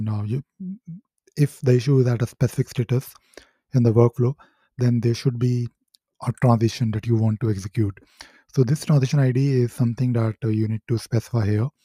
you, if the issue is at a specific status in the workflow then there should be a transition that you want to execute so this transition ID is something that uh, you need to specify here